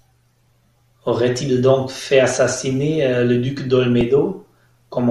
Aurait-il donc fait assassiner le duc d’Olmédo, comme